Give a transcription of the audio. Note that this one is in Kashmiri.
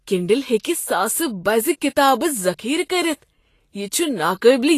کنڈل ہیکہ ساسہٕ بزٕ کتابہٕ ذخیرٕ کٔرتھ۔ یہ چھ ناقابل